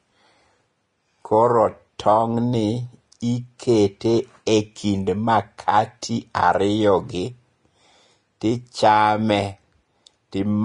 koro tong'ni ikete e kind makati ariyogi tichame